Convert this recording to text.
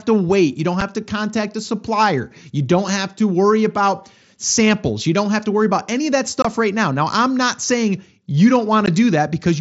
to wait. You don't have to contact a supplier. You don't have to worry about samples. You don't have to worry about any of that stuff right now. Now, I'm not saying you don't want to do that because